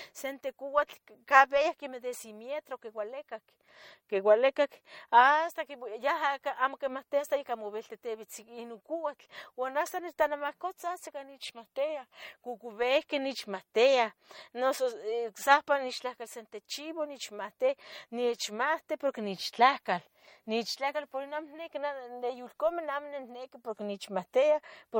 sente couatl ca beyi quemeh de si mietro ocualicac, oquiualicac hasta quibi yaha amo quimohtia ¡haasta! ica quimobiltihtibitz ino couatl, ua neh ¡hasta nima tanimahcotzahtzic ua nechmohtia!. Cocubehqueh nechmohtiah, noso ic sahpa nechtlahcal sente chivo nechmahtia, nechmahti porque nichtlahcal, nechtlahcal pero ni amo niqui de yulcame nih amo nihniqui porque nechmohtia,